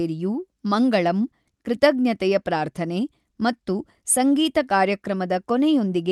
ಕಛೇರಿಯು ಮಂಗಳಂ, ಕೃತಜ್ಞತೆಯ ಪ್ರಾರ್ಥನೆ ಮತ್ತು ಸಂಗೀತ ಕಾರ್ಯಕ್ರಮದ ಕೊನೆಯೊಂದಿಗೆ